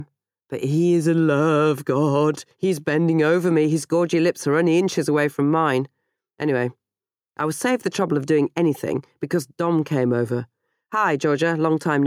But he is a love god. He's bending over me. His gorgy lips are only inches away from mine. Anyway, I was saved the trouble of doing anything because Dom came over. Hi, Georgia. Long time